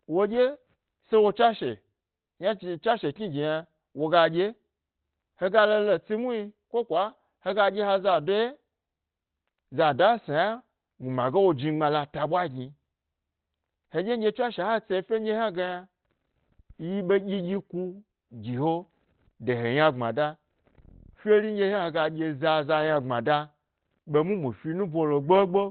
woɗye sai wo tswashe yna tswa, tswashe kni gibe yna woga ɗye, hega lo le tsi mu hni ko kwa hega ɗye aza ye zado a sna yna, gnuma ga wo jnigbma la ta ɓwa gni heɗye nɗye tswashe he tsi efye nɗye hna ge yna yi ɓe ɗyi ɗyi ku gi he, gye he yna gbmada, fyeri nɗye hna, hega dye zaza yna gbmada, ɓe mumu fe nubolo gbo gbo.